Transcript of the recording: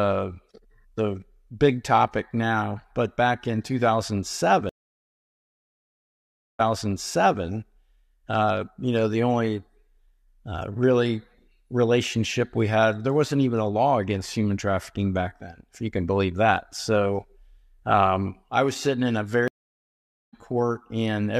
uh, the big topic now, but back in 2007, uh, you know, the only uh, really relationship we had, there wasn't even a law against human trafficking back then, if you can believe that. So um, I was sitting in a very court, and